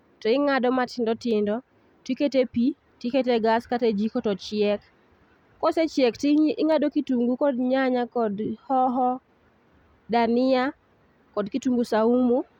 to ing'ado matindo tindo to iketo epi to iketo e gas kata e jiko to chiek. Ka osechiek to ing'ado kitungu kod nyanya kod hoho, dania kod kitungu saumu,